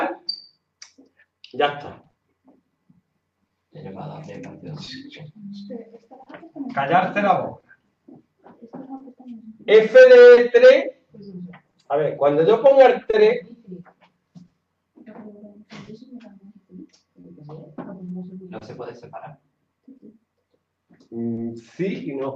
Ya está. Callarse la boca. F de 3. A ver, cuando yo ponga el 3, ¿No se puede separar? Mm, sí y no.